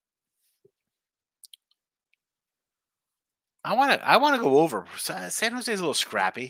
I want to. I want to go over. Uh, San Jose is a little scrappy.